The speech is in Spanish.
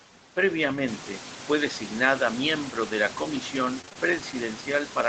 Previamente, fue designada miembro de la Comisión Presidencial para